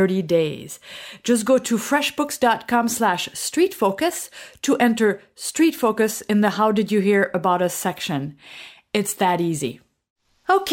30 days. Just go to freshbooks.com slash street focus to enter street focus in the how did you hear about us section. It's that easy. Okay,